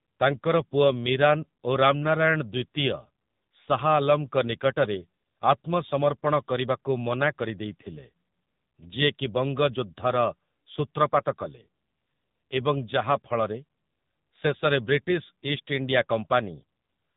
ତାଙ୍କର ପୁଅ ମିରାନ୍ ଓ ରାମନାରାୟଣ ଦ୍ୱିତୀୟ ଶାହ୍ ଆଲମ୍‌ଙ୍କ ନିକଟରେ ଆତ୍ମସମର୍ପଣ କରିବାକୁ ମନା କରିଦେଇଥିଲେ, ଯିଏକି ବଙ୍ଗ ଯୁଦ୍ଧର ସୂତ୍ରପାତ କଲେ ଏବଂ ଯାହା ଫଳରେ ଶେଷରେ ବ୍ରିଟିଶ ଇଷ୍ଟ ଇଣ୍ଡିଆ କମ୍ପାନୀ